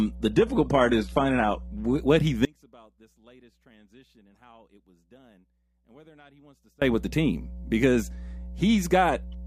the difficult part is finding out w- what he thinks stay with the team because he's got